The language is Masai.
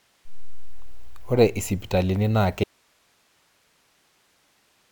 Ore isipitalini naa